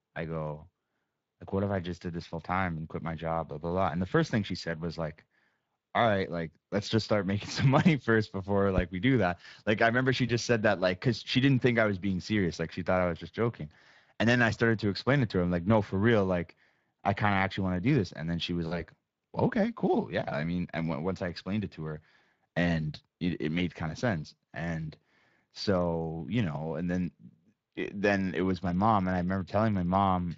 I go, like, what if I just did this full time and quit my job, blah, blah, blah. And the first thing she said was like, all right, like, let's just start making some money first before like we do that. Like, I remember she just said that, like, cause she didn't think I was being serious. Like, she thought I was just joking. And then I started to explain it to her. I'm like, no, for real. Like, I kind of actually want to do this. And then she was like, okay, cool. Yeah. I mean, and w- once I explained it to her and it, it made kind of sense. And so, you know, and then, it, then it was my mom. And I remember telling my mom